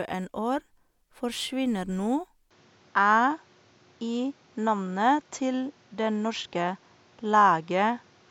år forsvinner nå "æ" i navnet til Den norske lægeforening.